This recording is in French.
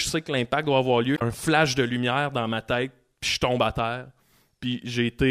sais que l'impact doit avoir lieu, un flash de lumière dans ma tête, puis je tombe à terre. Puis j'ai été,